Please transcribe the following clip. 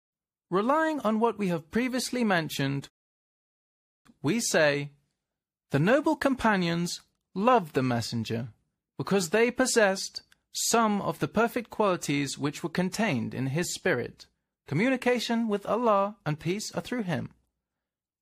Relying on what we have previously mentioned, we say the noble companions loved the messenger because they possessed some of the perfect qualities which were contained in his spirit. Communication with Allah and peace are through him.